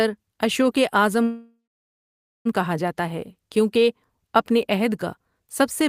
اشوکِ اعظم کہا جاتا ہے کیونکہ اپنے عہد کا سب سے